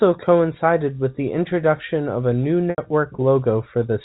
coincided with the introduction of a new network logo for the